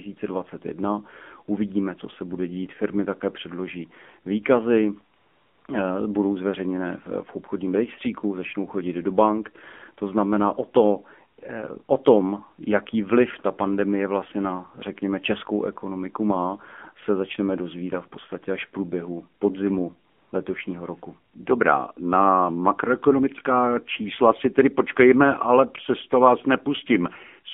2021 uvidíme, co se bude dít. Firmy také předloží výkazy, eh, budou zveřejněné eh, v obchodním rejstříku, začnou chodit do bank. To znamená o to, o tom, jaký vliv ta pandemie vlastně na, řekněme, českou ekonomiku má, se začneme dozvídat v podstatě až v průběhu podzimu letošního roku. Dobrá, na makroekonomická čísla si tedy počkejme, ale přesto vás nepustím.